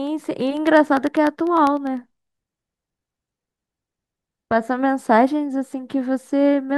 sim. E engraçado que é atual, né? Passa mensagens assim que você. Meu